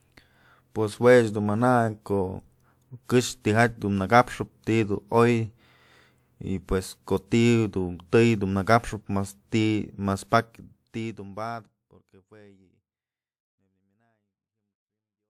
Pues juech dun manayn ko'o këxë tyjatyë dun nakapxëp ti'i dun oy y pues ko'o ti'i du tëy dun nakapxëp mas ti'i mas pakya ti'i dum padëp porque jue yë neyb nak myananyën xi'im